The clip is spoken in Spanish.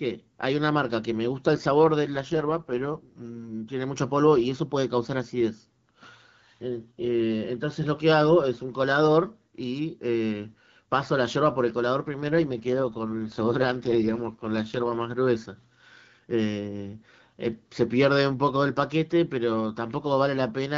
que hay una marca que me gusta el sabor de la yerba, pero mm, tiene mucho polvo y eso puede causar acidez. En- eh, entonces lo que hago es un colador y eh, paso la yerba por el colador primero y me quedo con el sobrante, digamos, con la yerba más gruesa. Eh, eh, se pierde un poco del paquete, pero tampoco vale la pena